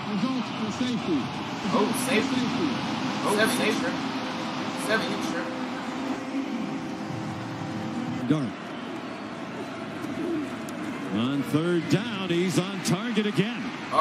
Oh, save. Seven, you trip. Dart. On third down, he's on target again.